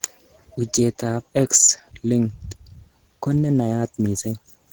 Uchetab X linked ko nenayat missing.